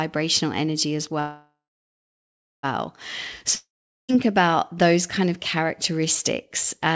vibrational energy as well. So think about those kind of characteristics